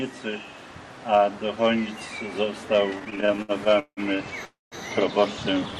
Brodnicy, a do Chojnic został mianowany proboszczem